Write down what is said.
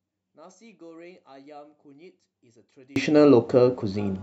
Nasi Goreng Ayam Kunyit is a traditional local cuisine